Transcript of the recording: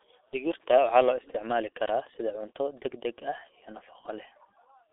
Digirta waxaa loo isticmaali karaa sida cunto degdeg ah iyo nafaqo leh.